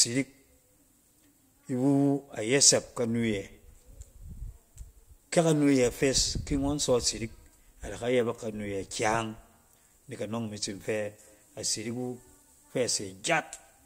asirik, iwu, ayɛsɛp kayɛt iyɛ. kɛ kanu iyɛ fes, ki ngɔn sɔ sirik ada ka yɛbɛk kanu yɛ kyang. Nek anɔng imi tsin fɔ, asirik wu fɛ se gyat